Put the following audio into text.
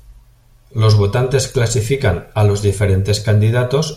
Los votantes clasifican a los diferentes candidatos